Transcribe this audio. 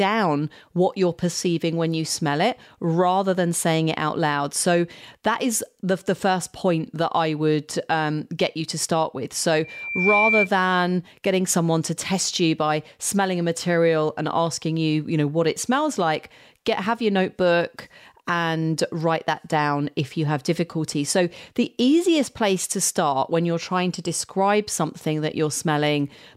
down what you're perceiving when you smell it rather than saying it out loud. So that is the, the first point that I would um, get you to start with. So rather than getting someone to test you by smelling a material and asking you, you know, what it smells like, get have your notebook and write that down if you have difficulty. So, the easiest place to start when you're trying to describe something that you're smelling